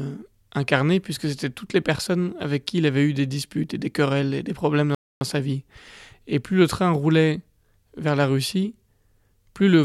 incarnés, puisque c'était toutes les personnes avec qui il avait eu des disputes et des querelles et des problèmes dans sa vie. Et plus le train roulait vers la Russie, plus le